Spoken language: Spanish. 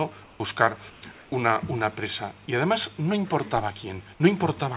buscar una, una, presa. Y además no importaba quién, no importaba